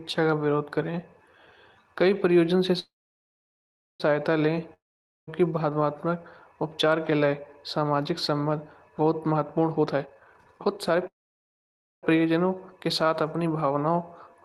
इच्छा का विरोध करें। कई प्रयोजन से सहायता लें क्योकि बदमात्मक उपचार के लिए सामाजिक संबंध बहुत महत्वपूर्ण होता है। बहुत सारे परिजनों के साथ अपनी भावनाओं